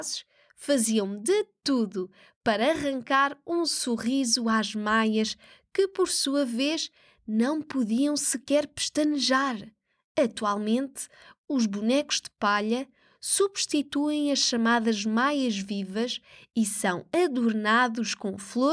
faziam de tudo para arrancar um sorriso às maias que, por sua vez, não podiam sequer pestanejar. Atualmente, os bonecos de palha substituem as chamadas maias vivas e são adornados com flores